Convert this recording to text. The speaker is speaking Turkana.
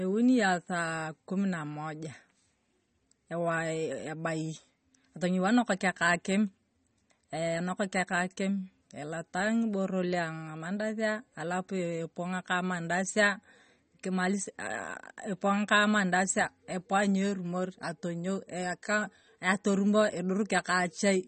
Inyooni yong saa kumi namoja ebaiatanyou enokak akakim ee enokak akakim elata ng’iboro luang’amandazia alapu epo ng’aka mandazia nikima epong’aka mandazia, ebo anyierumor atanyou ayaka atoromo edorok eka chai